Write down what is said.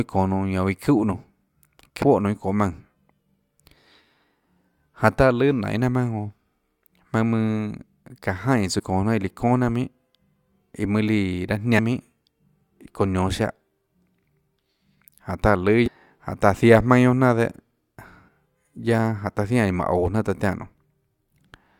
iâ çonå nunã ñanã oå iã çuúhà nunã çáhã jonã líã çuóhà nunã iâ çoê maùnã jáhå taã lùâ nainê jnanà jmaønâ jonã jmaùnâ mønâ çaã jainè tsouã çonå jnanà iã líã çónà jnanà minhà iã mønâ líã raâ jnianã minhà çounã nionå ziáhã jáhå taã lùâ jáhå taã áå ziaã jmaønâ guioà jnanà dehâ guiaâ jáhå taã ziaè iã manã oúå jnanà taã tiánã nonê